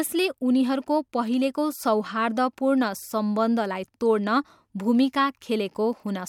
यसले उनीहरूको पहिलेको सौहार्दपूर्ण सम्बन्धलाई तोड्न भूमिका खेलेको हुन